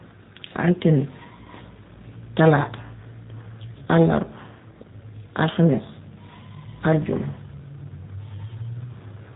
altine, talaata, àllarba, arjuma,